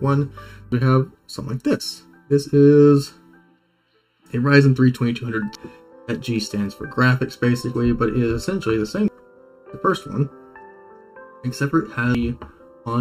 one. we have something like this. This is a Ryzen 3 2200G. That G stands for graphics, basically, but it is essentially the same the first one, except it has a